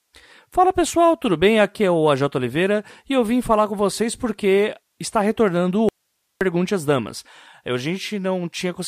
Fala pessoal, tudo bem? Aqui é o AJ Oliveira e eu vim falar com vocês porque está retornando Pergunte às Damas. A gente não tinha